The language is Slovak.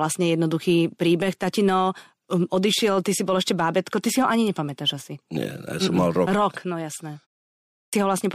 vlastne jednoduchý príbeh. Tatino um, odišiel, ty si bol ešte bábetko, ty si ho ani nepamätáš asi. Nie, ja som mal mhm. rok. Rok, no jasné. si ho vlastne